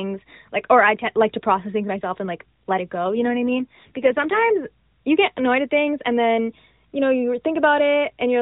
things, like or I te- like to process things myself and like let it go, you know what I mean? Because sometimes you get annoyed at things and then, you know, you think about it and you're